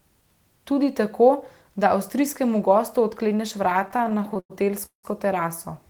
Tudi tako, da avstrijskemu gostu odkleneš vrata na hotelsko teraso.